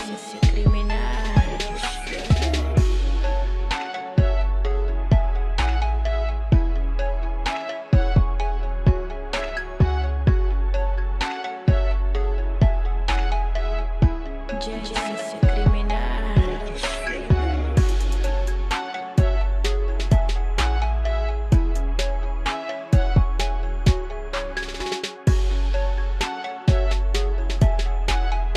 criminal. Genesis.